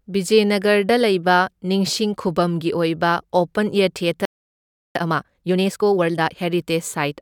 ꯕꯤꯖꯌꯅꯒꯔꯗ ꯂꯩꯕ ꯅꯤꯡꯁꯤꯡ ꯈꯨꯚꯝꯒꯤ ꯑꯣꯏꯕ ꯑꯣꯄꯟ ꯑꯦꯌꯔ ꯊꯤꯌꯦꯇꯔ ꯑꯃ ꯌꯨꯅꯦꯁꯀꯣ ꯋꯥꯔꯜꯗ ꯍꯦꯔꯤꯇꯦꯖ ꯁꯥꯏꯠ